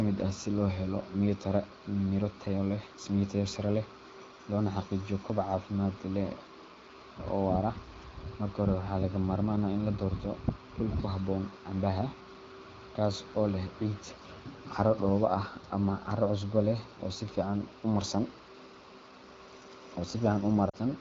aah si loheloh keet taya keeh iyo miira Taya leeh lona xaqiijiyoh kobaca cafimdkaa oo war aah, marka hori laga marmaan aah ini la doortoh dul kuhaboon cambaha taso oo leeh xata dooba leeh cara cusba leeh oo sufican u marsan